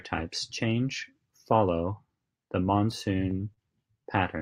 types change follow the monsoon pattern.